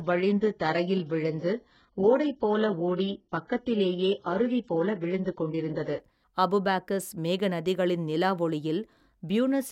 வழிந்து தரையில் விழுந்து ஓடைபோல ஓடி பக்கத்திலேயே அருவி போல விழுந்துகொண்டிருந்தது அபாகுபாக்கஸ் மேகநதிகளின் நிலாவெளியில் புயூணஸ்